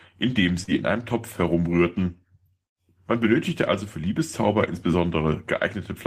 indem sie in einem Topf herumrührten. Man benötigte also für Liebeszauber insbesondere geeignete